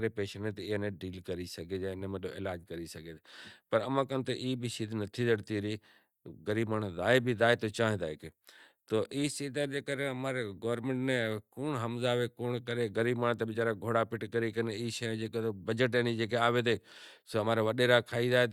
زڑے گورمینٹ ناں کونڑ ہمزائے کونڑ کرے غریب مانڑو وچارا گھوڑا پٹ کرے کرے ای شے لا کرے بجیٹ زکو آوی تیں او وڈیرا کھائی زائیں